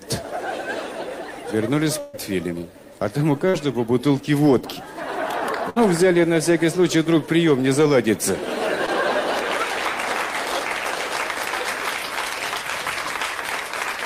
Вернулись с портфелями. А там у каждого бутылки водки. Ну, взяли на всякий случай, вдруг прием не заладится.